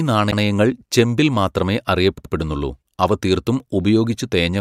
നാണയങ്ങൾ ചെമ്പിൽ മാത്രമേ അറിയപ്പെടുന്നുള്ളൂ, അവ തീർത്തും ഉപയോഗിച്ചു തേഞ്ഞവയാണ്.